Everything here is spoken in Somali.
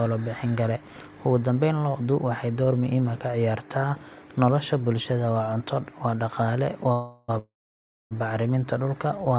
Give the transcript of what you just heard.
xoolo bixin kale. Ugu dambayn, lo’du waxay door weyn ka ciyaartaa nolosha bulshada waa cunto, waa dhaqaale, waa bacriminta dhulka,